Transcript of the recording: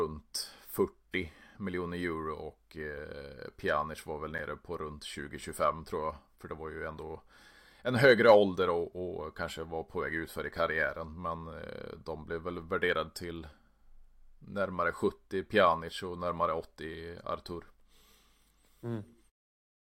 runt 40 miljoner euro och Pjanic var väl nere på runt 20-25 tror jag. För det var ju ändå en högre ålder och, och kanske var på väg utför i karriären. Men eh, de blev väl värderade till närmare 70 Pjanic och närmare 80 Artur. Mm. Så det,